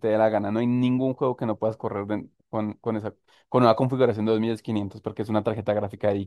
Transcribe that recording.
te dé la gana. No hay ningún juego que no puedas correr de- con, con esa con una configuración de 2500 porque es una tarjeta gráfica